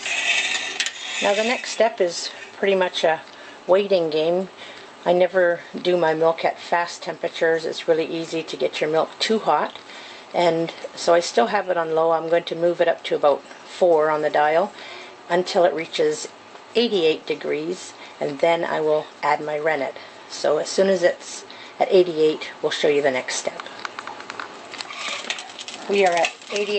Now the next step is pretty much a waiting game. I never do my milk at fast temperatures. It's really easy to get your milk too hot. And so I still have it on low. I'm going to move it up to about 4 on the dial until it reaches 88 degrees and then I will add my rennet. So as soon as it's at 88, we'll show you the next step. We are at 88